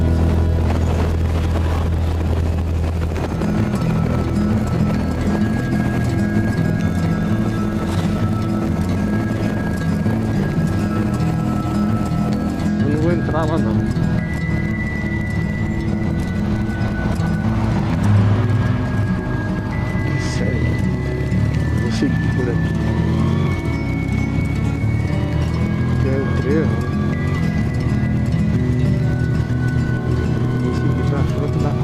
vou entrar lá não. Sério, Vou seguir por aqui. Aqui é trevo. Vou seguir pra frente da